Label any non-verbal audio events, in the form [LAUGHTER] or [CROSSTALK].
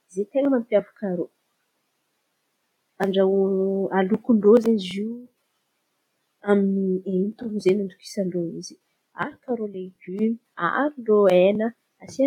zen̈y ten̈a mampiavaka irô. Andraho alokin-drô zen̈y zio [HESITATION] zen̈y andokisan-drô izy arakan-drô legimo, aharan-drô hena asian-drô